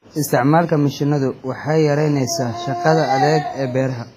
Isticmaalka mishiinadu waxay yaraynaysaa shaqada adag ee beeraha.